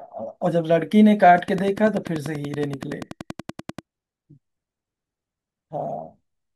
और जब लड़की ने काट के देखा तो फिर से हीरे निकले हाँ